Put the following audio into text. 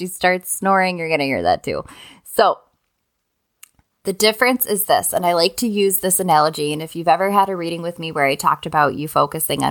starts snoring, you're going to hear that too. So the difference is this, and I like to use this analogy. And if you've ever had a reading with me where I talked about you focusing on